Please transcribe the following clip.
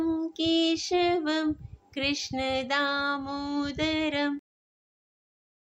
Keshavam Krishna Damodaram